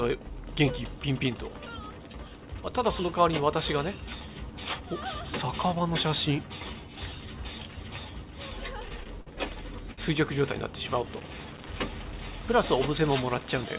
は元気ピンピンとただその代わりに私がねお酒場の写真衰弱状態になってしまうとプラスお伏せももらっちゃうんだよね